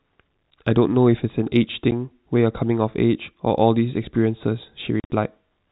I don't know if it's an age thing where are coming of age or all these experiences she replied